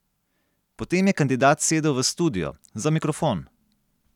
Potem je kandidat sedel v studio, za mikrofon.